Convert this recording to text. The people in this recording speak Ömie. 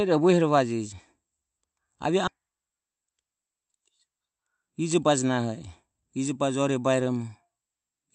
eroho vuehorovajeje avia ijobaje naho i